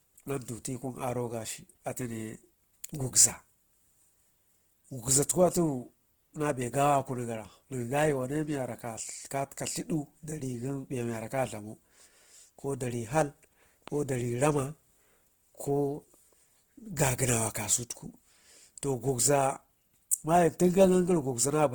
nantutu kun aroga atune gugza gugzaktu atu nabe gawa akunu gara nen gəyiwa ne miwara ka dlidu katka dlidu be gən bemiyara ka dlamau, ko da hal ko dari roma ko gagenawa kasau to gugza mayən ten gangangəri gubzina